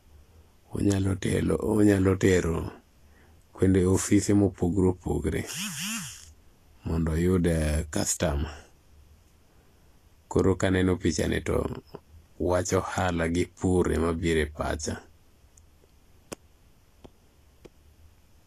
onyalo tero ofise mopogre opogre mondo oyude kastama. Koro kaneno pichani to wach ohala gi pur emabiro e pacha.